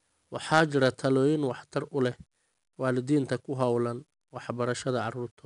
Waxaa jira talooyin waxtar u leh waalidiinta ku hawlan waxbarashada carruurtooda.